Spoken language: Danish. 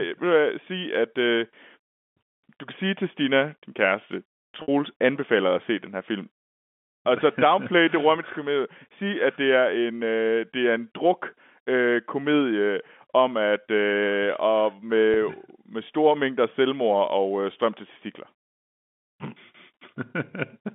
ved du hvad, sige, at øh, du kan sige til Stina, din kæreste, Troels anbefaler at se den her film. Altså downplay the romantic comedy. Sig, at det er en, øh, det er en druk øh, komedie om at øh, og med, med store mængder selvmord og øh, strøm til testikler.